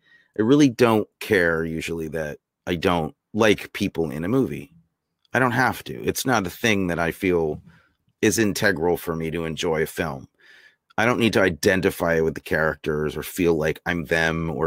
I really don't care usually that I don't like people in a movie. I don't have to. It's not a thing that I feel is integral for me to enjoy a film. I don't need to identify with the characters or feel like I'm them or